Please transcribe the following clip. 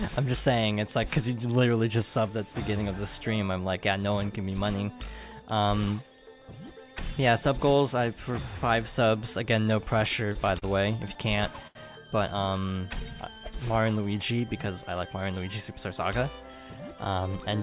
I'm just saying, it's like, because you literally just subbed at the beginning of the stream. I'm like, yeah, no one can be money. Um, yeah, sub goals, I for five subs. Again, no pressure, by the way, if you can't. But, um, Mario Luigi, because I like Mario Luigi Superstar Saga. Um, and